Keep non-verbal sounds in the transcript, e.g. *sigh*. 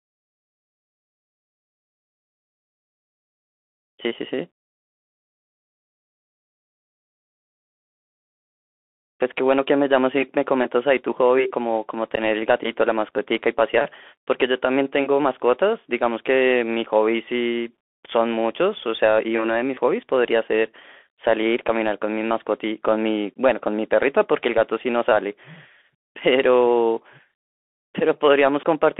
sí, sí, sí. Pues qué bueno que me llamas y me comentas ahí tu hobby, como, como tener el gatito, la mascotica y pasear, porque yo también tengo mascotas, digamos que mis hobbies sí son muchos, o sea, y uno de mis hobbies podría ser salir, caminar con mi mascoti, con mi, bueno, con mi perrita, porque el gato sí no sale, *laughs* pero... Pero podríamos compartir